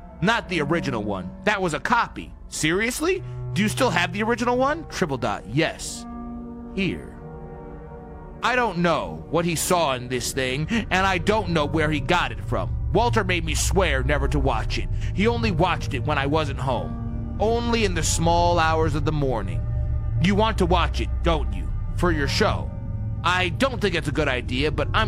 Not the original one. That was a copy. Seriously? Do you still have the original one? Triple dot. Yes here. I don't know what he saw in this thing, and I don't know where he got it from. Walter made me swear never to watch it. He only watched it when I wasn't home, only in the small hours of the morning. You want to watch it, don't you, for your show? I don't think it's a good idea, but I'm